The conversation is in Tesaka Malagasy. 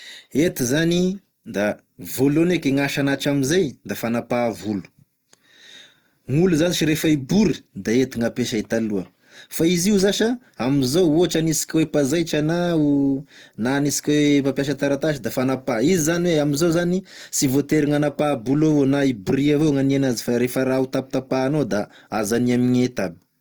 Hety zany da, voalohany eky gn'asany hatramizay da fanapaha volo, gn'olo zasy refa hibory da hety gn'ampiasay taloha, fa izy io zasa amizao ohatry aniasika oe mpanzaitra na aniasika oe mpampiasa taratasy da fanapaha izy zany oe amizao zany sy voatery gn'anapahabolo avao na iboria avao gn'ania anazy fa refa raha ho tapatapahanao da azo ania amign'hety aby.